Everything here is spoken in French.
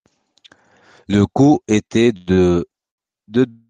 Le coût était de de